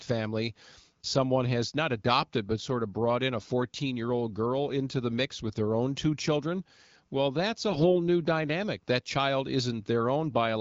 family, someone has not adopted, but sort of brought in a 14 year old girl into the mix with their own two children. Well, that's a whole new dynamic. That child isn't their own